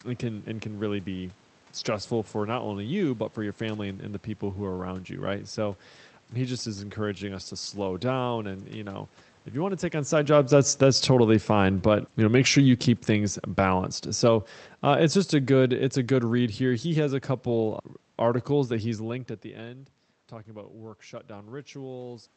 it can and can really be stressful for not only you but for your family and, and, the people who are around you right so he just is encouraging us to slow down and you know if you want to take on side jobs, that's that's totally fine, but you know make sure you keep things balanced. So uh, it's just a good it's a good read here. He has a couple articles that he's linked at the end talking about work shutdown rituals,